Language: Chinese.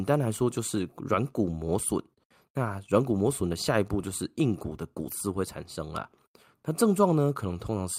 单来说就是软骨磨损。那软骨磨损的下一步就是硬骨的骨刺会产生啦。那症状呢，可能通常是